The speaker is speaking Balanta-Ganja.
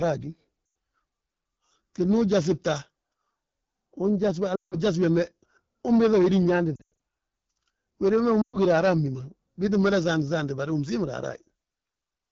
raraayi di, te ndu ujasi bta, ujasbi hala ujas bembe, unbiiŧa wédi nyaantite wédi wembe wi gí raraa bi ma. Bii ttin mada saant saante bari bsiimi raraaye;